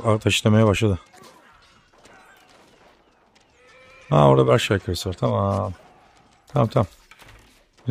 Çocuklar demeye başladı. Ha orada bir aşağı yukarısı var. Tamam. Tamam tamam.